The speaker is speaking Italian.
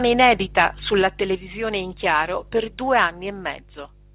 inedita sulla televisione in chiaro per due anni e mezzo.